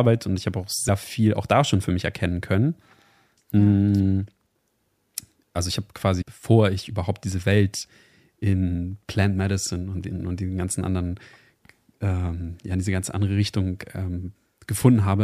Arbeit und ich habe auch sehr viel auch da schon für mich erkennen können. Mm. Also ich habe quasi, bevor ich überhaupt diese Welt in Plant Medicine und in und den ganzen anderen, ähm, ja, in diese ganz andere Richtung ähm, gefunden habe,